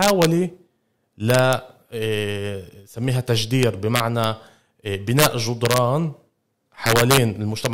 محاوله ل آه، سميها تجدير بمعنى آه، بناء جدران حوالين المجتمع